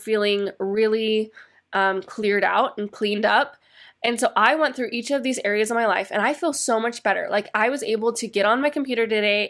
feeling really um, cleared out and cleaned up. And so I went through each of these areas of my life and I feel so much better. Like I was able to get on my computer today